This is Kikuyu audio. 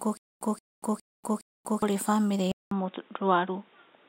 kũrĩ bamĩrĩ ya mũrũaru